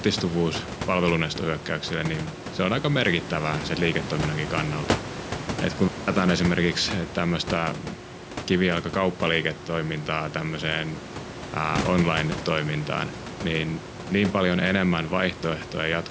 altistuvuus palvelunestohyökkäyksille, niin se on aika merkittävää sen liiketoiminnankin kannalta. Et kun verrataan esimerkiksi tämmöistä kivijalkakauppaliiketoimintaa tämmöiseen äh, online-toimintaan, niin niin paljon enemmän vaihtoehtoja